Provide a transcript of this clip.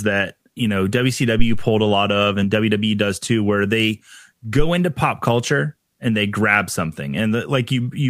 that you know WCW pulled a lot of, and WWE does too, where they go into pop culture and they grab something. And the, like you you've